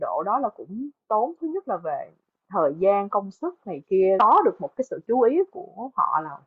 độ đó là cũng tốn thứ nhất là về thời gian, công sức này kia có được một cái sự chú ý của họ là